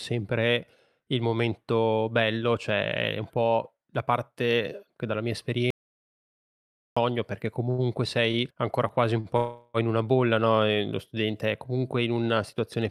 sempre il momento bello, cioè è un po' la parte che dalla mia esperienza, sogno, perché comunque sei ancora quasi un po' in una bolla, no? lo studente è comunque in una situazione